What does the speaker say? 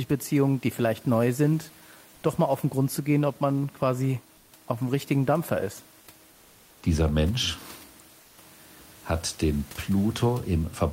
Beziehungen, die vielleicht neu sind, doch mal auf den Grund zu gehen, ob man quasi auf dem richtigen Dampfer ist. Dieser Mensch hat den Pluto im